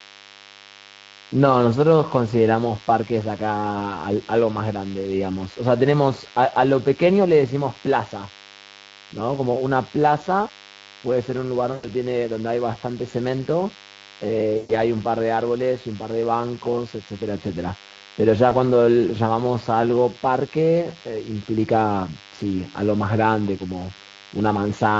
No, nosotros consideramos parques acá al- algo más grande, digamos. O sea, tenemos a, a lo pequeño le decimos plaza, ¿no? Como una plaza puede ser un lugar tiene, donde hay bastante cemento eh, hay un par de árboles y un par de bancos, etcétera, etcétera. Pero ya cuando el- llamamos a algo parque, eh, implica, sí, algo más grande, como una manzana